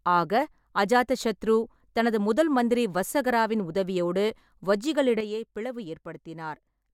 ஆக, அஜாதசத்ரு தனது முதல்மந்திரி வஸ்ஸகராவின் உதவியோடு வஜ்ஜிகளிடையே பிளவு ஏற்படுத்தினார்,